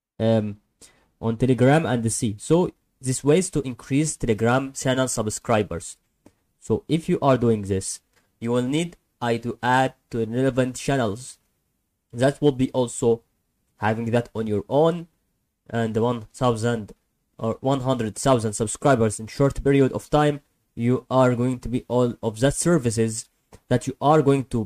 um, on Telegram and the C. So this ways to increase Telegram channel subscribers. So if you are doing this, you will need I to add to relevant channels. That will be also having that on your own and 1000 or 100,000 subscribers in short period of time you are going to be all of that services that you are going to